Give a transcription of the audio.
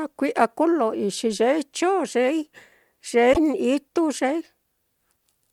naá kui'a kulo'oi, xi yeei chon yeei, yeei itu yeei,